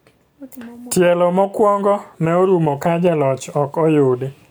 Telo mokuongo ne orumo ka jaloch ok oyudi.